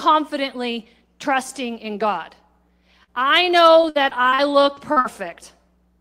confidently trusting in God. I know that I look perfect.